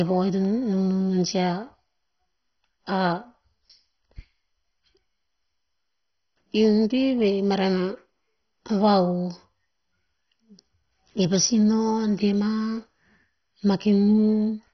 po o i to nungnung non sih a- a, iun pih veh maren a vahuh. I pasi no, de mah, mah ki nung,